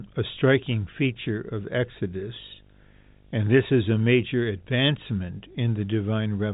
a striking feature of Exodus, and this is a major advancement in the divine